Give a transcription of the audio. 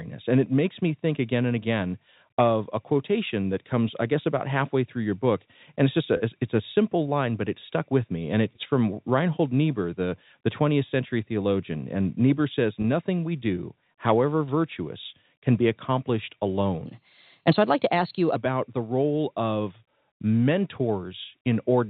And it makes me think again and again of a quotation that comes, I guess, about halfway through your book, and it's just a it's a simple line, but it stuck with me, and it's from Reinhold Niebuhr, the the 20th century theologian, and Niebuhr says, "Nothing we do, however virtuous, can be accomplished alone." And so, I'd like to ask you about the role of mentors in